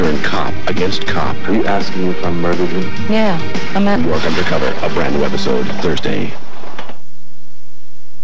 turn cop against cop. Are you asking if I murdered him? Yeah, I'm York Undercover, a brand new episode, Thursday.